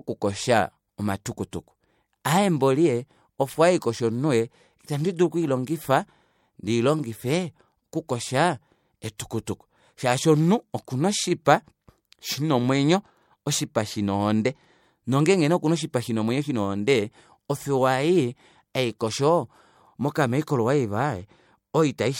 okukosha omatukutuku aaye mboli ee ofewa ei haikosho ovanhu ita ndididulu okwiilongifa ndiilongife okukosha etukutuku shaashi shaashi omunhu okuna oshipa shina omwenyo oshipa shina ohonde nongenge nee okuna oshipa shina omwenyo shina ohonde ofewa ei haikosha moka microwave oyo ita